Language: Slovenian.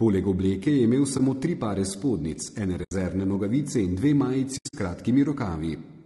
Poleg obleke je imel samo tri pare spodnjic, ene rezervne nogavice in dve majici s kratkimi rokavi.